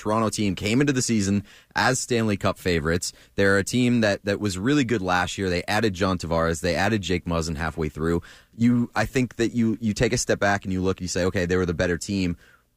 Toronto team came into the season as Stanley Cup favorites. They're a team that, that was really good last year. They added John Tavares. They added Jake Muzzin halfway through. You, I think that you, you take a step back and you look and you say, okay, they were the better team